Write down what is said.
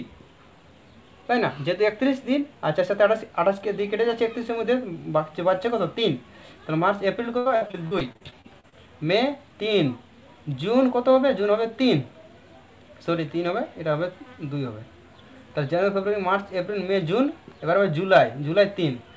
তাই না যেহেতু একত্রিশ দিন আর সাথে আঠাশ আঠাশকে দিয়ে কেটে যাচ্ছে একত্রিশের মধ্যে বাচ্চা বাচ্চা কত তিন তাহলে মার্চ এপ্রিল কত এপ্রিল দুই মে তিন জুন কত হবে জুন হবে তিন সরি তিন হবে এটা হবে দুই হবে তাহলে জানুয়ারি February March April May June এবার হবে জুলাই জুলাই তিন